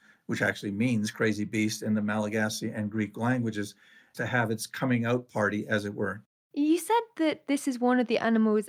which actually means crazy beast in the Malagasy and Greek languages, to have its coming out party, as it were that this is one of the animals,